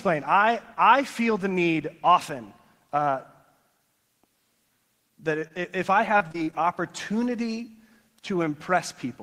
explain. I, I feel the need often uh, that if I have the opportunity to impress people,